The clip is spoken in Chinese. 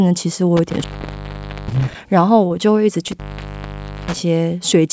子，其实我然后我就会一直去些水